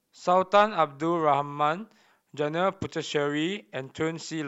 Sultan Abdul Rahman Janil Puthucheary and Tun Sri